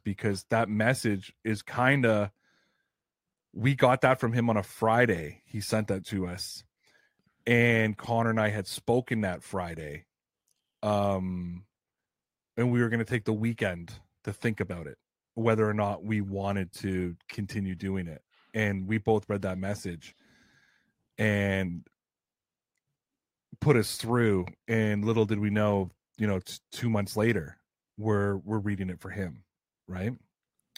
because that message is kind of we got that from him on a Friday. He sent that to us. And Connor and I had spoken that Friday. Um and we were going to take the weekend to think about it whether or not we wanted to continue doing it and we both read that message and put us through and little did we know you know t- two months later we're we're reading it for him right